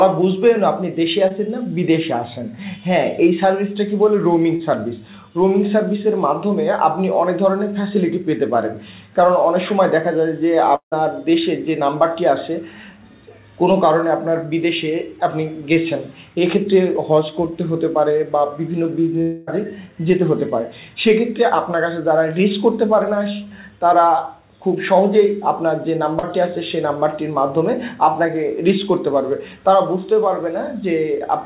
বুঝবেন আপনি দেশে আছেন না বিদেশে আছেন হ্যাঁ এই সার্ভিসটা কি বলে রোমিং সার্ভিস রোমিং সার্ভিসের মাধ্যমে আপনি অনেক ধরনের ফ্যাসিলিটি পেতে পারেন কারণ অনেক সময় দেখা যায় যে আপনার দেশে যে নাম্বারটি আছে কোনো কারণে আপনার বিদেশে আপনি গেছেন এক্ষেত্রে হজ করতে হতে পারে বা বিভিন্ন বিজনেস কাজে যেতে হতে পারে সেক্ষেত্রে আপনার কাছে যারা রিস্ক করতে পারে না তারা খুব সহজেই আপনার যে নাম্বারটি আছে সেই নাম্বারটির মাধ্যমে আপনাকে রিস্ক করতে পারবে তারা বুঝতে পারবে না যে